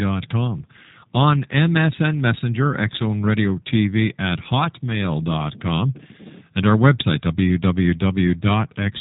On MSN Messenger, xzoneradiotv at hotmail.com. And our website,